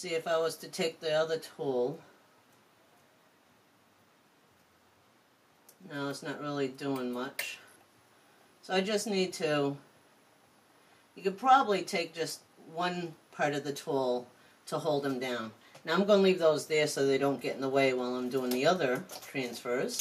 see if I was to take the other tool. No, it's not really doing much. So I just need to you could probably take just one part of the tool to hold them down. Now I'm going to leave those there so they don't get in the way while I'm doing the other transfers.